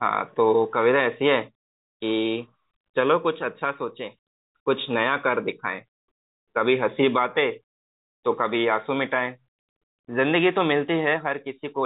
हाँ तो कविता ऐसी है कि चलो कुछ अच्छा सोचें कुछ नया कर दिखाएं कभी हंसी बातें तो कभी आंसू मिटाएं जिंदगी तो मिलती है हर किसी को